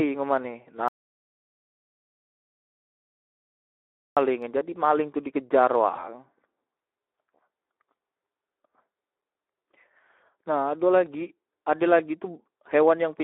amane nah maleng jadi maleng tu di kejar wang nah ado lagi ade lagi tu hewan yang